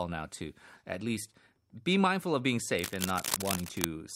now to at least be mindful of being safe and not wanting to